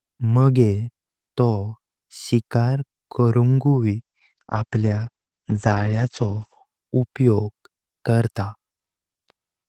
मग तो शिकार करूंगुय आपल्या जाळेचो उपयोग करतात